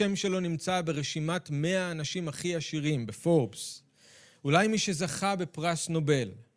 שלו נמצא ברשימת 100 האנשים הכי עשירים, בפורבס. אולי מי שזכה בפרס נובל.